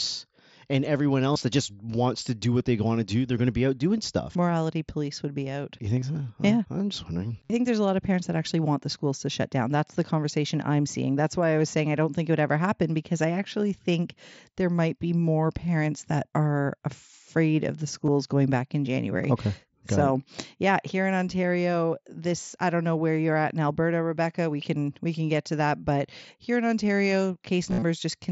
and everyone else that just wants to do what they want to do, they're going to be out doing stuff. Morality police would be out. You think so? Yeah. I'm just wondering. think there's a lot of parents that actually want the schools to shut down. That's the conversation I'm seeing. That's why I was saying I don't think it would ever happen because I actually think there might be more parents that are afraid of the schools going back in January. Okay. Got so it. yeah, here in Ontario, this I don't know where you're at in Alberta, Rebecca. We can we can get to that, but here in Ontario, case numbers just